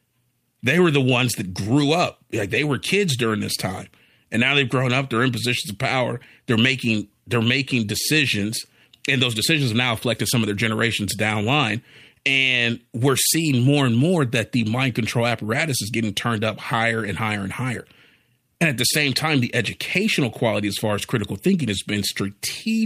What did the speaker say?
They were the ones that grew up, like they were kids during this time, and now they've grown up. They're in positions of power. They're making they're making decisions, and those decisions have now affected some of their generations down line. And we're seeing more and more that the mind control apparatus is getting turned up higher and higher and higher. And at the same time, the educational quality as far as critical thinking has been strategically